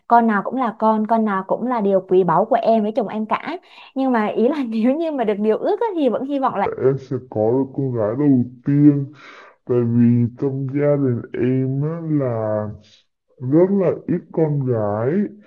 con nào cũng là con con nào cũng là điều quý báu của em với chồng em cả nhưng mà ý là nếu như mà được điều ước á, thì vẫn hy vọng là em sẽ có được con gái đầu tiên tại vì trong gia đình em á, là rất là ít con gái